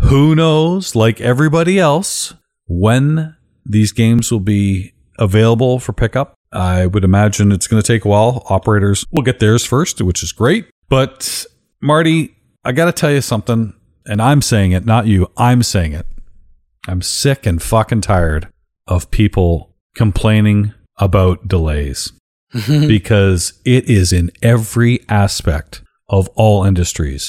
Who knows, like everybody else, when these games will be available for pickup? I would imagine it's going to take a while. Operators will get theirs first, which is great. But Marty, I got to tell you something, and I'm saying it, not you. I'm saying it. I'm sick and fucking tired of people complaining about delays because it is in every aspect of all industries.